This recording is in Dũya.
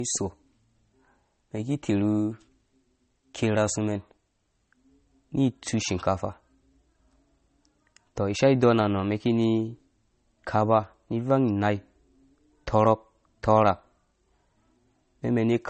so mɛn ki tirhu kera asumɛn ni tsu shinkafa tɔ ishaaidɔn na nɔmen kini kau ba ni ivang inai tɔrhɔk tɔrha mɛn mani